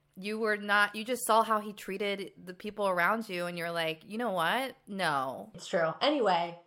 you were not you just saw how he treated the people around you and you're like you know what no it's true anyway